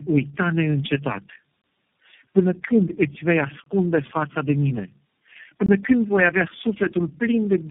uita neîncetat? Până când îți vei ascunde fața de mine? Până când voi avea sufletul plin de